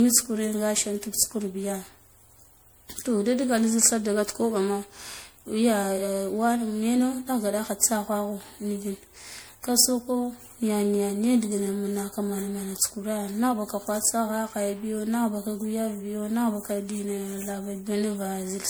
mitse kune nga shen tuts lar biya do do digal zil sel da get kaboma yah yah wane meno ɗaghga ɗagha tsaghwa aivin ka soko niya niya niya ndigine naka mana manata kuran nagh baka kwa tsakwa khaya biyo naghbaka ghyar ghyar biyo naghbaka dina larana niva zilsa